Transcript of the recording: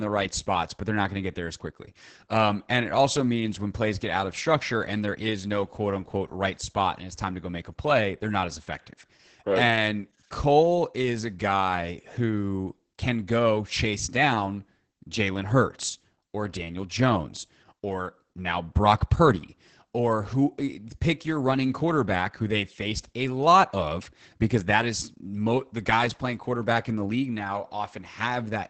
the right spots, but they're not going to get there as quickly. Um, and it also means when plays get out of structure and there is no quote unquote right spot and it's time to go make a play, they're not as effective. Right. And Cole is a guy who can go chase down Jalen Hurts or Daniel Jones or now Brock Purdy or who eh, pick your running quarterback who they faced a lot of because that is mo- the guys playing quarterback in the league now often have that